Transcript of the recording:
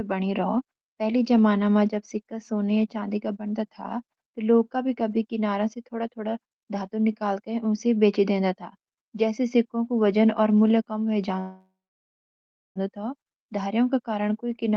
बनी रोह। पहलि ज़माना म जब सिक्के सोने या चांदी का बनदा था, त लोग कभी-कभी किनारों सी थोड़ा-थोड़ा धातु निकालकर उसाईं बेची देनंदा था, जेसी सिक्कों कु वज़न और मूल्य कम वेई जांदू थो। धारियों के कारण कुई